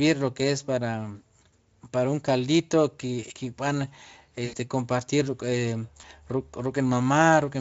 lo que es para un caldito kb'an kompartir ruk' nmamá, ruk'